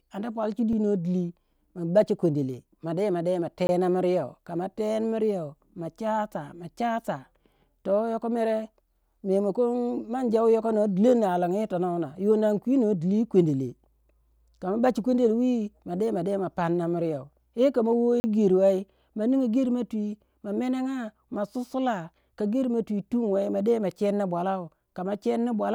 ana pwalchi dwi noh dili ma bacha kwendele ma de ma tena miriyoh ka ma teni miriyoh ma chasa ma chasa toh yoko mere memakon manja wu yoko noh dilon aligyi yi tonoh wuna yoh, nankwi noh dili yi kwendele kama bachi kwendele wi ma de ma de ma panna miryoh ye ka ma woh yi geri wei ma ninga geri ma twi ma menanga ma sssula. Ka geri ma twi tum wei ma de ma chenna bwalau ka ma chenni bwalau